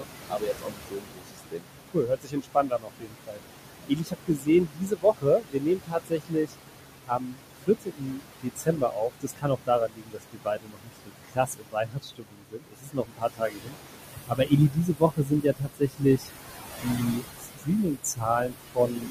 aber jetzt auch nicht so ein großes Ding. Cool, hört sich entspannt an auf jeden Fall. Eli, ich habe gesehen, diese Woche, wir nehmen tatsächlich am 14. Dezember auf. Das kann auch daran liegen, dass wir beide noch nicht so krass in Weihnachtsstimmung sind. Es ist noch ein paar Tage hin. Aber Eli, diese Woche sind ja tatsächlich die Streaming-Zahlen von